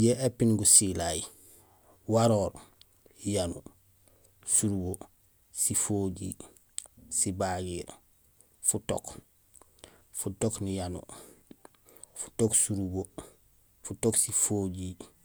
épiin gusilay: waroor, yanuur, surubo, sifojiir, sibagiir, futook, futook niyanuur, futook surubo, futook sifojiir,